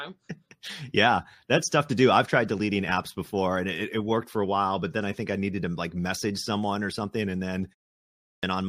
yeah, that's tough to do. I've tried deleting apps before and it, it, worked for a while, but then I think I needed to like message someone or something. And then been on